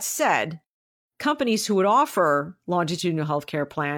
said, companies who would offer longitudinal healthcare plans